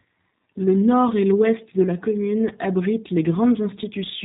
Le nord et l'ouest de la commune abritent les grandes institutions